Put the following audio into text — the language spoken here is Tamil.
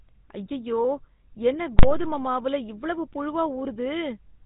ஐயையோ, என்ன கோதும மாவுல இவ்ளோ புழுவா ஊருது.